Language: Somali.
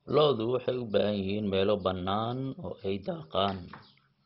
Lo'du waxay u baahan yihiin meelo bannaan oo ay daaqaan.